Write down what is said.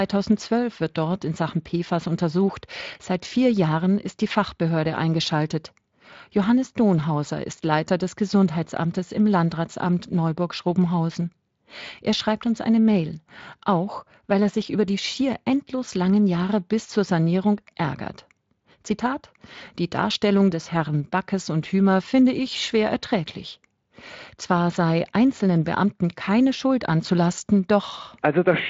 2012 wird dort in Sachen PFAS untersucht. Seit vier Jahren ist die Fachbehörde eingeschaltet. Johannes Donhauser ist Leiter des Gesundheitsamtes im Landratsamt Neuburg-Schrobenhausen. Er schreibt uns eine Mail, auch weil er sich über die schier endlos langen Jahre bis zur Sanierung ärgert. Zitat: Die Darstellung des Herren Backes und Hümer finde ich schwer erträglich. Zwar sei einzelnen Beamten keine Schuld anzulasten, doch. Also da